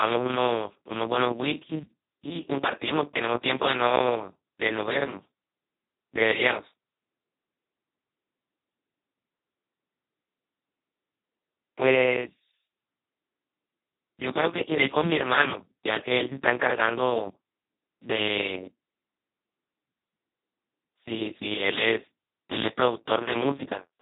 tomamos unos, unos buenos whisky y compartimos. Tenemos tiempo de no, de no vernos. Deberíamos. Pues yo creo que iré con mi hermano, ya que él se está encargando de, sí, sí, él es, él es productor de música.